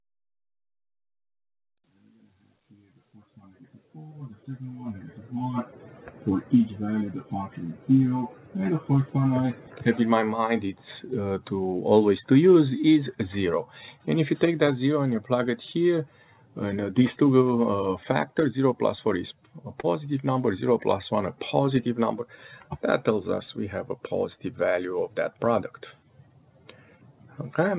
and we're going to have here the first one negative 4, the second one negative 1, for each value the function is 0, and the first one I have in my mind it's uh, to always to use is 0. And if you take that 0 and you plug it here, and these two uh, factors, 0 plus 4 is a positive number, 0 plus 1 a positive number. That tells us we have a positive value of that product. Okay,